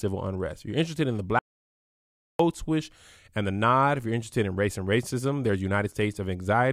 civil unrest. If you're interested in the black Code Switch and The Nod. If you're interested in race and racism, there's United States of Anxiety